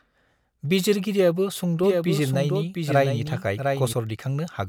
बिजिरगिरियाबो सुंद’ बिजिरनायि रायनि थाखाय ग'सर दिखांनो